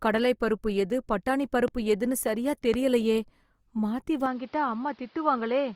கடலை பருப்பு எது, பட்டாணி பருப்பு எதுன்னு சரியா தெரியலயே... மாத்தி வாங்கிட்டா அம்மா திட்டுவாங்களே..